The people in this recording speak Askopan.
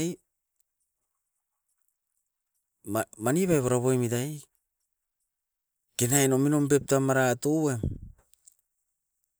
manipe purapoimit ai kenai nominum pep tamaratua.